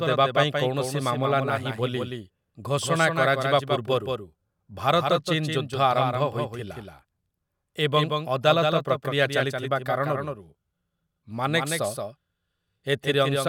ଦେବା ପାଇଁ କୌଣସି ମାମଲା ନାହିଁ' ବୋଲି ଘୋଷଣା କରାଯିବା ପୂର୍ବରୁ, ଭାରତ ଚୀନ ଯୁଦ୍ଧ ଆରମ୍ଭ ହୋଇଥିଲା, ଏବଂ ଅଦାଲତ ପ୍ରକ୍ରିୟା ଚାଲିଥିବା କାରଣରୁ ମାନେକ୍‌ଶ ଏଥିରେ